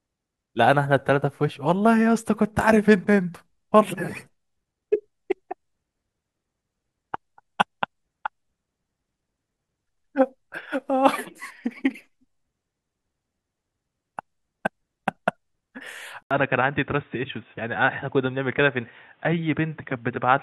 لقينا احنا الثلاثه في وش والله يا اسطى كنت عارف ان انت والله آه. لا انا كان عندي تراست ايشوز يعني أنا- احنا كنا بنعمل كده فين اي بنت كانت بتبعت